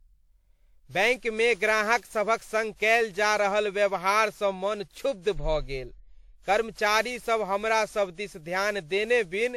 बैंकमे ग्राहक सभक सङ्ग कयल जा रहल व्यवहारसँ मन क्षुब्ध भऽ गेल, कर्मचारीसब हमरा सब दिस ध्यान देने बिनु